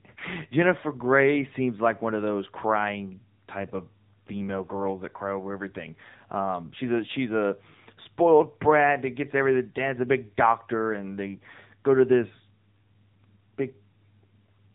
Jennifer Grey seems like one of those crying type of female girls that cry over everything. Um, she's a she's a spoiled brat that gets everything. Dad's a big doctor, and they go to this big